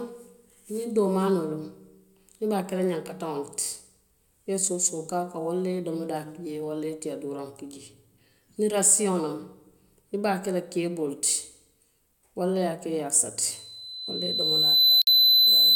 Niŋ doo maanoo loŋ, i be a kela ñankataŋo le ti, i ye soosoo ke a kaŋ walla i ye domodaa ke jee walla i ye tiya duuraŋo ke jee, niŋ rasiŋo loŋ, i be a kela ceeboo le ti, walla i ye ke yaasa ti walla i ye domodaa ke a kaŋ puru a ye